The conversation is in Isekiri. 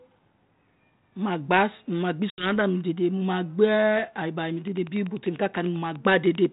mo ma gba surrounding mi dede, mo ma gbo arana bara mi dede